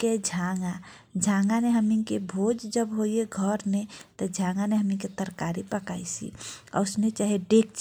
झाँङा, झाँङा होगेल हमीनके भोजभतेर ने तरकारी पकाएला औसने चाहि डेकची,